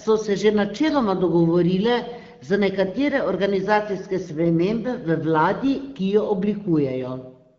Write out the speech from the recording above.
so se že načeloma dogovorile za nekatere organizacijske spremembe v vladi, ki jo oblikujejo.